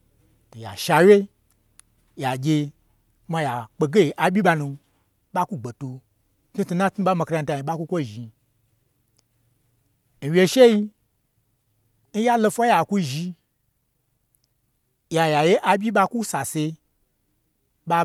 to ya shawye, ya gye kwuma ya kpege aɓyi n ɓanu ɓa kwu gbetwu, tnutnu n na tnu ɓa n makaranta nyi ɓa kwu kwo zhni. N wyeshei, nya lo kwa ya kwu zhi, yan ya ye aɓyi ɓa kwu sase, ɓa